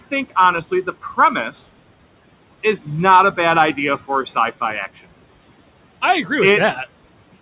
think honestly the premise is not a bad idea for a sci-fi action movie. I agree with it, that.